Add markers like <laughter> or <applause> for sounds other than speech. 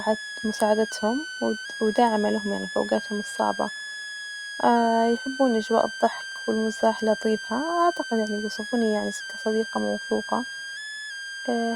مساعدتهم ودعم لهم يعني في اوجاتهم الصعبة، <hesitation> يحبون أجواء الظحك والمساحة لطيفة وأعتقد يعني بيصفوني يعني كصديقة موثوقة إيه